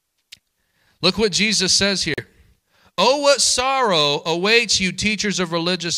Look what Jesus says here. Oh, what sorrow awaits you, teachers of religious